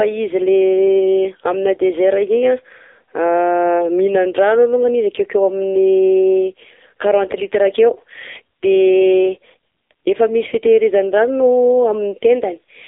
izy le amina désert igny a minandrano alongany izy akekeo amin'ny quarante litres akeo de efa misy fitehirizan-drano amin'ny tendany